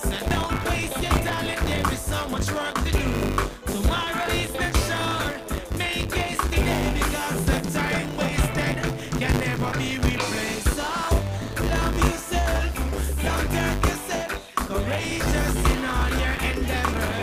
So don't waste your talent, there is so much work to do. Tomorrow is not sure, make haste today because the time wasted can never be real.